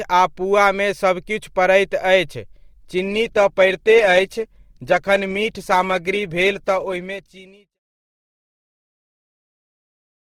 आ पूआमे सब किछु पड़ैत अछि, चीन्नी तऽ पड़िते अछि, जखन मीठ सामग्री भेल तऽ ओहिमे चीनी चाही।